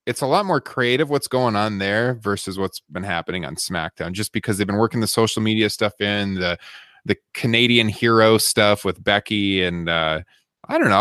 it's a lot more creative what's going on there versus what's been happening on SmackDown, just because they've been working the social media stuff in the the Canadian hero stuff with Becky and uh, I don't know.